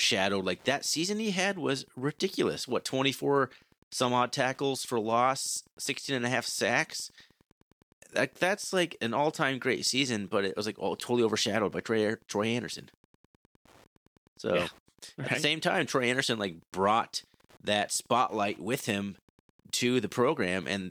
overshadowed. Like that season he had was ridiculous. What 24 some odd tackles for loss, 16 and a half sacks. that's like an all-time great season, but it was like oh, totally overshadowed by Troy, Troy Anderson. So yeah. right. at the same time, Troy Anderson like brought that spotlight with him to the program, and